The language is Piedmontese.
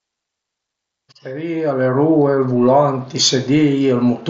Bateria, le rue, ël vulant, i sedìi, ël